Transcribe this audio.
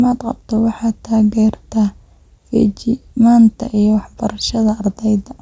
qabta waxay taageertaa feejignaanta iyo waxbarashada ardayda.